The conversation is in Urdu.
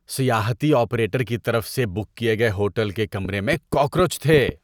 سیاحتی آپریٹر کی طرف سے بک کیے گئے ہوٹل کے کمرے میں کاکروچ تھے۔